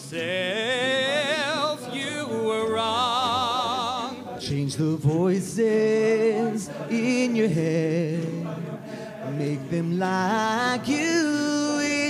yourself. You were wrong. Change the voices in your head, make them like you